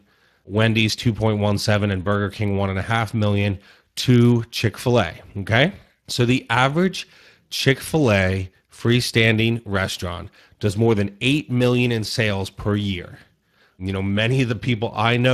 Wendy's 2.17, and Burger King 1.5 million to Chick fil A. Okay, so the average Chick fil A freestanding restaurant does more than 8 million in sales per year. You know, many of the people I know